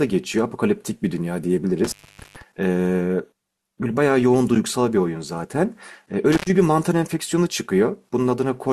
geçiyor. Apokaliptik bir dünya diyebiliriz. Ee, Böyle bayağı yoğun duygusal bir oyun zaten. E, ölümcül bir mantar enfeksiyonu çıkıyor. Bunun adına